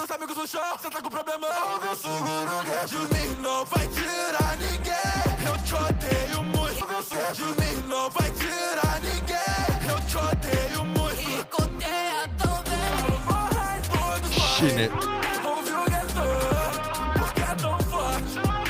Cê tá com problema, eu não seguro que de mim não vai tirar ninguém. Eu te odeio muito, eu não que de mim não vai tirar ninguém. Eu te odeio muito. E coteia também. Todos Chine. É